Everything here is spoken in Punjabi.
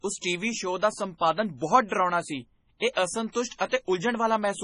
ਉਸ ਟੀ.ਵੀ. ਸ਼ੋਅ ਦਾ ਸੰਪਾਦਨ ਬਹੁਤ ਡਰਾਉਣਾ ਸੀ। ਇਹ ਅਸੰਤੁਸ਼ਟ ਅਤੇ ਉਲਝਣ ਵਾਲਾ